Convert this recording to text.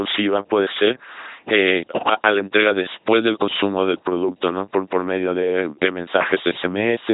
intrusiva puede ser eh, a, la entrega después del consumo del producto, ¿no? Por, por medio de eh, mensajes SMS